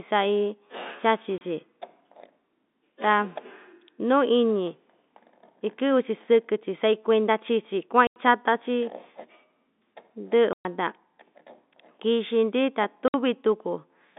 sa'i chachi‑chi ta nuu iñi ikɨ'vɨ‑chi sɨkɨ‑chi sa'i kuenda chi‑chi kua'in chata‑chi ndɨ'ɨ van ta kixɨ‑ndi ta tuvi tuku